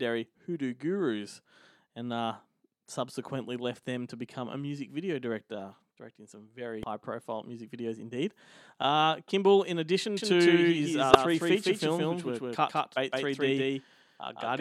Hoodoo Gurus and uh, subsequently left them to become a music video director, directing some very high profile music videos indeed. Uh, Kimball, in addition to his uh, three feature films, which were Cut, Bait 3D, uh, Guardians